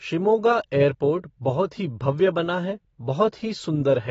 Shimoga airport बहुत ही भव्य बना है, बहुत ही सुंदर